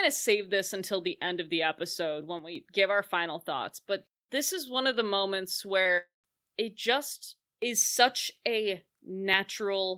of save this until the end of the episode when we give our final thoughts, but this is one of the moments where it just is such a natural